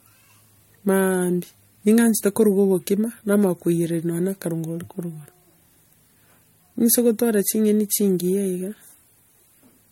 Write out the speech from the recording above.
maambia, ning'anchete koruga obokima, namanya koiyereria nonya akorongori korwa rogoro. Nigise kotwara ching'eni chingiya iga,